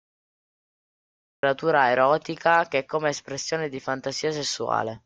letteratura erotica che come espressione di fantasia sessuale.